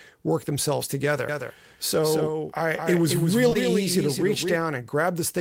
work themselves together. So I, it was really easy to reach down and grab this thing